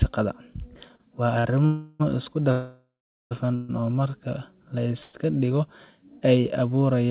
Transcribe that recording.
shaqada. Waa arrimo isku dhafan oo marka la iska dhigo ay abuurayaan